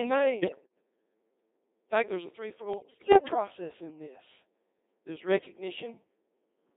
made. In fact, there's a threefold step process in this there's recognition.